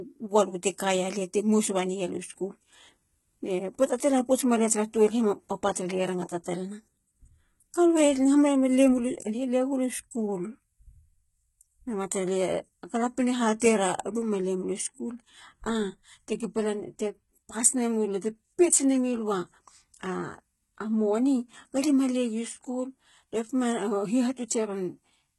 waluti kayalia ti mos ya baneya liu school. e poata ti lapouts malia tara tolahi. papa taralie rangata talana. ka lue naha mula me ma le muleyu. lie le gulu schoo. rangater. a. a. a galapien e hater alu ma lemuleyu school. a te kipalan. te peits nemilua money. galie ma legiu school. alue pema u hihatuts eron.